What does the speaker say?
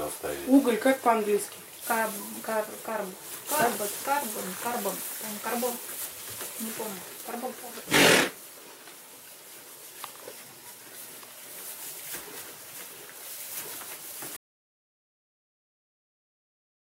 оставить. Уголь как по-английски? Карб, кар, карб, карб, карбон, карбон, там карбон. Не помню. Карбон, помню.